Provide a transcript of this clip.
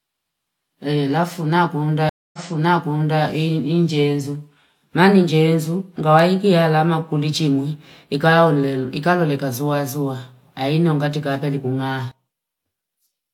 eh nafu na kunda injeezu mali njezu ngawaikia alama kulichimba ikayaonili ikawa nika zuawa zuwa aino ngati ngapeli kung'aa.